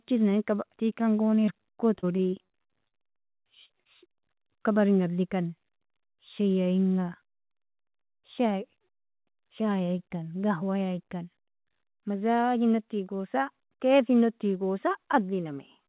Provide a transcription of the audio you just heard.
naji nayin kaba tigkangoni irkoto todi kabarng adlikan, shayayinga shaiaikan gahwoikan mazajina tigosa kefino tigosa adlinamea